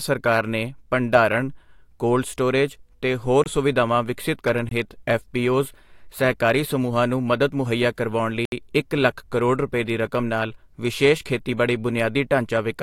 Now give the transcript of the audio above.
ਸਰਕਾਰ ਨੇ ਭੰਡਾਰਣ, ਕੋਲਡ ਸਟੋਰੇਜ ਤੇ ਹੋਰ ਸੁਵਿਧਾਵਾਂ ਵਿਕਸਿਤ ਕਰਨ ਹਿਤ ਐੱਫਪੀਓਜ਼, ਸਹਿਕਾਰੀ ਸਮੂਹਾਂ ਨੂੰ ਮਦਦ ਮੁਹੱਈਆ ਕਰਵਾਉਣ ਲਈ ਇੱਕ ਲੱਖ ਕਰੋੜ ਰੁਪਏ ਦੀ ਰਕਮ ਨਾਲ ਵਿਸ਼ੇਸ਼ ਖੇਤੀਬਾੜੀ ਬੁਨਿਆਦੀ ਢਾਂਚਾ ਵਿਕਾਸ